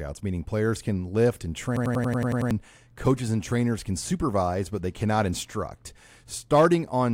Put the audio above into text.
workouts, meaning players can lift and train Coaches and trainers can supervise, but they cannot instruct. Starting on